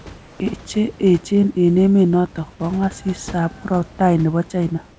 che echen eng emet notok, kongasis ak murotai nebo China